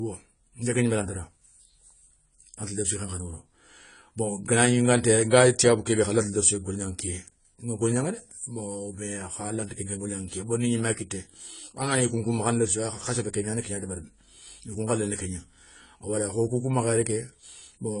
gobo, nké ké gnimé lanta da, anta lérni ségui khenkhéné wouro. bon ganagni nganta yéré nga tiyabou kébé kha lanta lérnou ségui golgnaŋa kiyé, ŋa golgnaŋa dé bon mais kha lanta nké ken golgnaŋa kiyé, bon ni gnima kité, anganagni kounkou makha ana lérou kha séfé ti kégna ana kégna débérini, i koun khalé na kégna, wala kho koukou makha yéré ké, bon